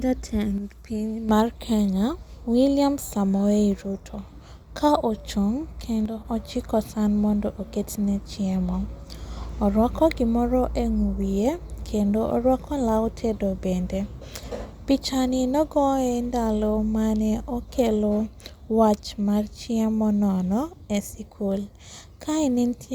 jatend piny mar Kenya William Samoei Ruto ka ochung' kendo ochiko san mondo oketne chiemo. Oruako gimoro e wie kendo oruako lao tedo bende. Pichani nogoye ndalo mane okelo wach mar chiemo nono e sikul, kae ne entiere